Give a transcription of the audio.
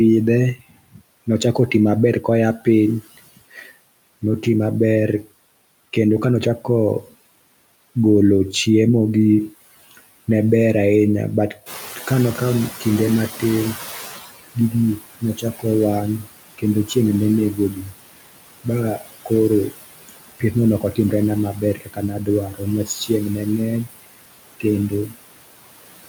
pidhe nochako tii maber koya piny notii maber kendo kanochako golo chiemo gi neber ahinya but kano kaw kinde matin gig nochako wang kendo chieng nenego gi ba koro pidho no neok otimore na maber kaka ndwaro niwach chieng ne ngeny kendo